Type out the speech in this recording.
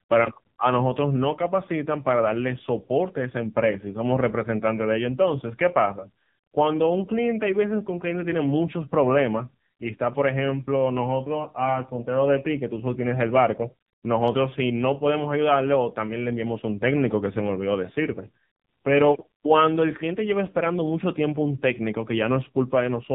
pero a nosotros no capacitan para darle soporte a esa empresa y somos representantes de ello. Entonces, ¿qué pasa? Cuando un cliente, hay veces que un cliente tiene muchos problemas y está, por ejemplo, nosotros, al contrario de ti, que tú solo tienes el barco, nosotros si no podemos ayudarle o también le enviamos un técnico que se me olvidó decirte. Pero cuando el cliente lleva esperando mucho tiempo un técnico, que ya no es culpa de